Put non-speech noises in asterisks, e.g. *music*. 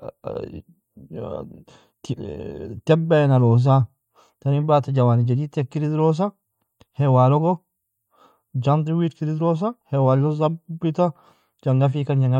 *hesitation* tebbaia nalosa, tarin bata jawani jadidta ikir idrosa, hewalogo, junttig widkir idrosa, hewa lo zabbita janga fikan janga